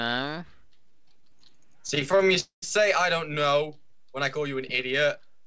know. See, from you say I don't know, when I call you an idiot,